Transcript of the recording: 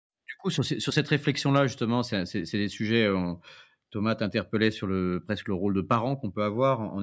sur, cette réflexion-là, justement, c'est des sujets. Euh, Thomas t'interpellait sur presque le rôle de parent qu'on peut avoir en,